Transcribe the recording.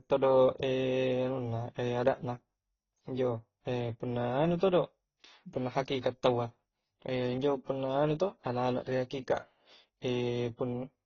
todo adatna, injo punna hakekat taua, iyanjo-njo punna anak-anak ri hakekat,